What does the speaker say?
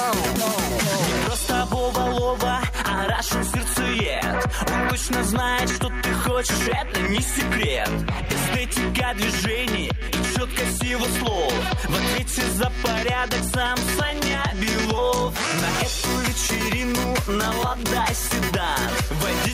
хочешь, это не секрет Эстетика движений и четкость его слов В ответе за порядок сам Саня Белов На эту вечерину на лада седан